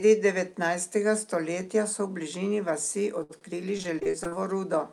devetnajstega stoletja so v bližini vasi odkrili železovo rudo.